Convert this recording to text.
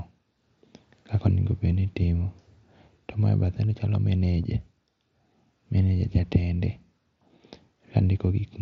kaka onego bed ni itimo. To mae bathe ni chalo meneja, meneja, jatende. Ondiko gik